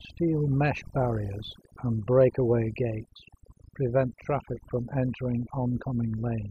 Steel mesh barriers and breakaway gates prevent traffic from entering oncoming